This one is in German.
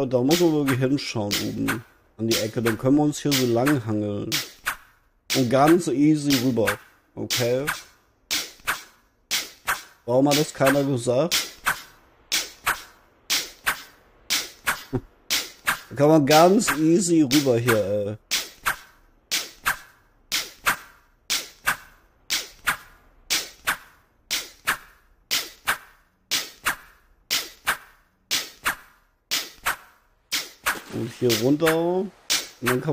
auch, da muss man wirklich hinschauen oben an die Ecke. Dann können wir uns hier so lang hangeln. Und ganz easy rüber. Okay. Warum hat das keiner gesagt? Hm. Da kann man ganz easy rüber hier, ey. Äh. hier runter. Und dann kann